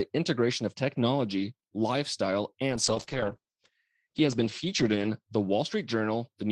the integration of technology, lifestyle, and self care. He has been featured in The Wall Street Journal, The New